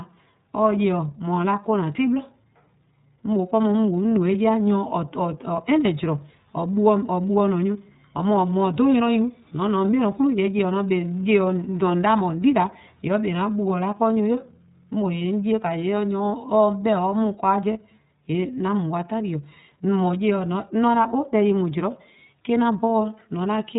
:dao' eh :se nyor-kpalu :on 'ye-a :an ti 'bli. 'mor mlor ka on no eh-' 'ye-a nyor :mor any zon :or 'jle'-dih-a :an-a'a: nyor+, :or mor :mor :or 'dhu-a 'nynor-yu-' :mor :on :ne 'de :on 'bei' klu-' :yee'nyor-kpalu-nor: :on 'da :or no-a :a yibeor :yee' or kpao' :an 'jle-dih 'da weh 'de nyor ybei',: 'mor mlor 'on 'ye-eh :yee' or se beh-dih: or 'ye 'on :korn-a 'jeh, :yee' 'an mu :on dih 'tali:. :mor nyor-kpalu :mor 'on 'da-a deh :daa zaen', eh-: 'an 'bhorn 'o :mor :on 'da eh-: